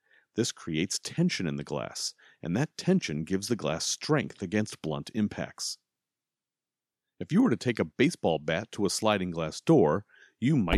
This creates tension in the glass, and that tension gives the glass strength against blunt impacts. If you were to take a baseball bat to a sliding glass door, you might